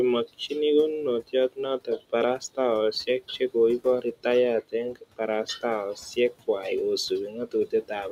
Kogimakchini konunotyat nootok barastaosiek che koiboor ittaiyat eng' kabarastaisiek kwai kosupi ng'atutyet ap